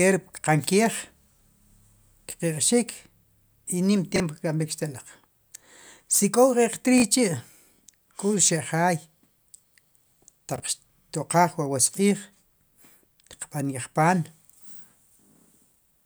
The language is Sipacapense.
pkqan kej kq'iqxik nim tiemp kerk'amik xtelaq si kokre qtriy chi kul xejaj tat xtuqaj wu awasq'ij xqb'an nk'ej pan